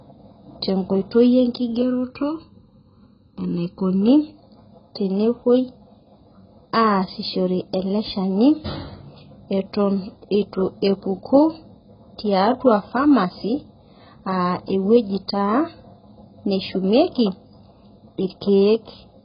tenkoitoi enkigeroto enaikuni tenepuoi aasishore ele shani atan itu epuku tiatua ewueji naahumieki irkiek